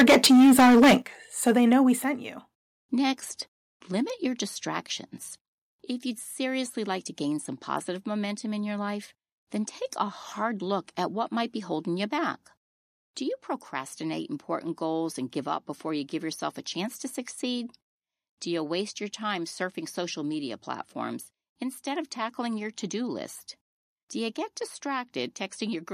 forget to use our link so they know we sent you. Next, limit your distractions. If you'd seriously like to gain some positive momentum in your life, then take a hard look at what might be holding you back. Do you procrastinate important goals and give up before you give yourself a chance to succeed? Do you waste your time surfing social media platforms instead of tackling your to-do list? Do you get distracted texting your